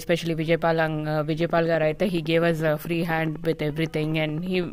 especially Vijaypal Vijaypal garu అయితే he gave us free hand with everything and he